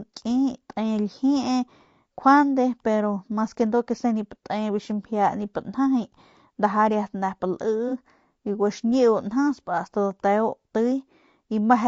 nki te ljiee njuade mas ke ndu nip te biu ximjia nip njajay te riat nep lii biu guaxiñiu njasp ast dateu tiy y mejedat